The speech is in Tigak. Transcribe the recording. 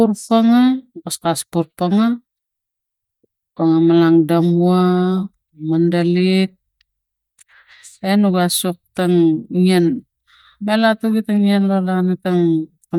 pur panga kama malang da mua, medalik e nuga suk ta ngian malatung ti tangin ta ngian lo lana tang kam